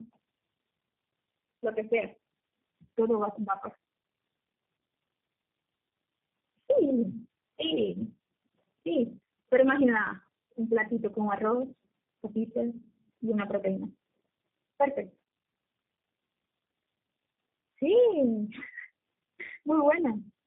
lo que sea. Todo va con papas. Sí, sí, sí. Pero imagina un platito con arroz, papitas y una proteína. Perfecto. Sí, muy buena.